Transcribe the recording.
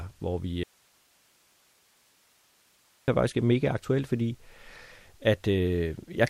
hvor vi, jeg faktisk er mega aktuelt, fordi at øh, jeg